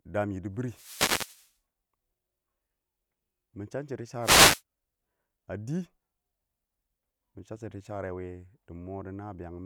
daam yɪdɪ biir, mɪ chab shɪdɔ sharɛ a dɪ, mɪ chab shɪdʊ sharɛ wɪ dɪ mɔ yɛ nabɪyang